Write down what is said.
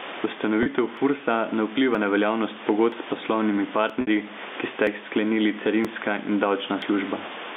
Ustanovitev Fursa ne vpliva na veljavnost pogodb s poslovnimi partnerji, ki sta jih sklenili carinska in davčna služba.